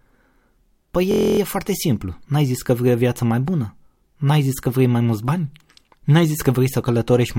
Păi e foarte simplu. N-ai zis că vrei o viață mai bună? N-ai zis că vrei mai mulți bani? N-ai zis că vrei să călătorești